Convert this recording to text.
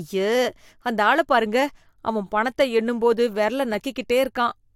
ஐய! அந்த ஆள பாருங்க. அவன் பணத்த எண்ணும் போது வெரல நக்கிக்கிட்டே இருக்கான்.